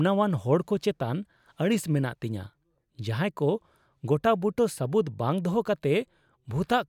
ᱵᱷᱟᱵᱱᱟᱣᱟᱱ ᱦᱚᱲ ᱠᱚ ᱪᱮᱛᱟᱱ ᱟᱹᱲᱤᱥ ᱢᱮᱱᱟᱜ ᱛᱤᱧᱟᱹ, ᱡᱟᱦᱟᱸᱭ ᱠᱚ ᱜᱚᱴᱟᱼᱵᱩᱴᱟᱹ ᱥᱟᱹᱵᱩᱫᱽ ᱵᱟᱝ ᱫᱚᱦᱚ ᱠᱟᱛᱮ ᱵᱷᱩᱛᱟᱜ